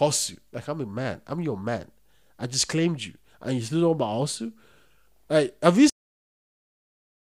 hustle. Like I'm a man. I'm your man. I just claimed you, and you still talking about also. Like, have you